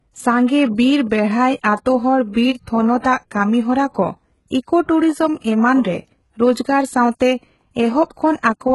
ᱥᱟᱸᱜᱮ ᱵᱤᱨ ᱵᱮᱲᱦᱟᱭ ᱟᱛᱳᱦᱚᱲ ᱵᱤᱨ ᱛᱷᱚᱱᱚᱛ ᱟᱜ ᱠᱟᱹᱢᱤᱦᱚᱨᱟ ᱠᱚ, ᱤᱠᱳᱴᱩᱨᱤᱡᱚᱢ ᱮᱢᱟᱱ ᱨᱮ ᱨᱳᱡᱽᱜᱟᱨ ᱥᱟᱣᱛᱮ ᱮᱦᱚᱵ ᱠᱷᱚᱱ ᱟᱠᱚᱣᱟᱜ